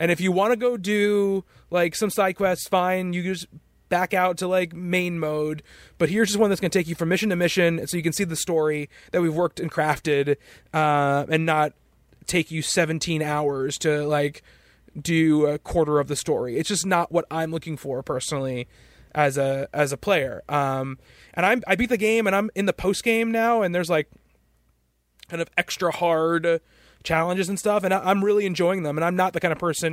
and if you want to go do like some side quests, fine. You just back out to like main mode. But here's just one that's going to take you from mission to mission, so you can see the story that we've worked and crafted, uh, and not take you 17 hours to like do a quarter of the story. It's just not what I'm looking for personally as a as a player. Um, and I'm I beat the game and I'm in the post game now, and there's like kind of extra hard challenges and stuff, and I, I'm really enjoying them. And I'm not the kind of person